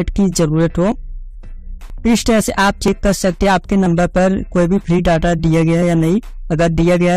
की ज़रूरत हो इस तरह से आप चेक कर सकते हैं आपके नंबर पर कोई भी फ्री डाटा दिया गया है या नहीं अगर दिया गया है